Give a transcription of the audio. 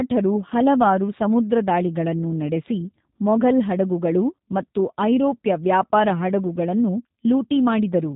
ಮರಾಠರು ಹಲವಾರು ಸಮುದ್ರದಾಳಿಗಳನ್ನು ನಡೆಸಿ, ಮೊಘಲ್ ಹಡಗುಗಳು ಮತ್ತು ಐರೋಪ್ಯ ವ್ಯಾಪಾರ ಹಡಗುಗಳನ್ನು ಲೂಟಿ ಮಾಡಿದರು.